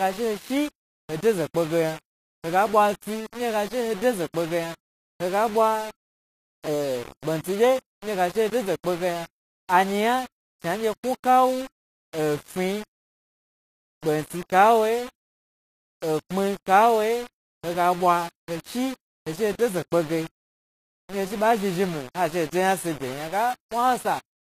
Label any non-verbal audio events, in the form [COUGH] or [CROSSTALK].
ga zhi he shi he dezekpe yna, he ga ɓwa etsi nɗye, he ga zhi he dezekpe ge yna, he ga ɓwa [HESITATION] gbentsi ɗye nɗye he ga zhi he dezekpe ge yna, anyi yna shna nɗye ƙnukwu, gfni, gbentsi kawoye, ekpmi kawoye hega ɓwa he shi he zhi he dezekpe ge nɗye he zhi ɓa zhi zhi mi ha zhi he de yna gi bye n yna ga mwasa